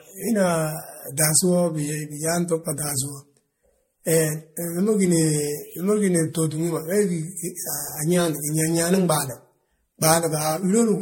wina taasí wo bijaa ntuug bo, taasí wo, he wi ma gíni btooti wi ma, wee gí a ñaan, ginñaanin ɓaale. ɓaali ga winooni